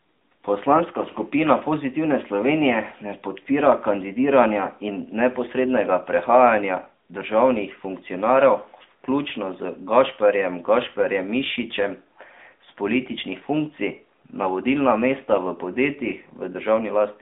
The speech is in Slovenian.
Poslanska skupina Pozitivne Slovenije ne podpira kandidiranja in neposrednega prehajanja državnih funkcionarjev, vključno z Gašparjem Gašparjem Mišičem s političnih funkcij na vodilna mesta v podjetjih v državni lasti.